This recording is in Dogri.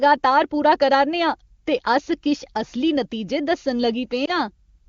लगातार पूरा करा 'रने आं ते अस किश असली नतीजे दस्सन लगी पे आं।